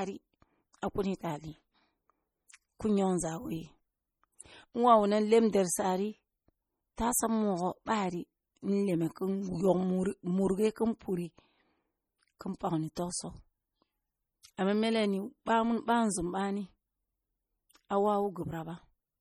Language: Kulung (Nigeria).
bari a kuni tali, ku nyog nzah who yi nwawuna tem demsari tasa mogoh, bari nteme kin wog more kin puri kin pakni togsigh amma mele ni bamun be nzum bami a wawu gibira ba